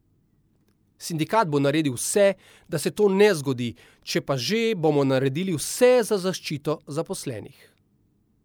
Sindikat bo naredil vse, da se to ne zgodi, če pa že, bomo naredili vse za zaščito zaposlenih.